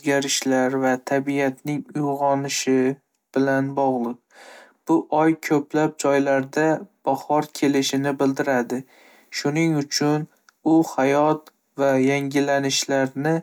o'zgarishlar va tabiatning uyg'onishi bilan bog'liq. Bu oy ko'plab joylarda bahor kelishini bildiradi, shuning uchun u hayot va yangilanishni